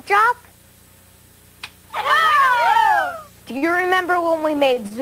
drop? Do you remember when we made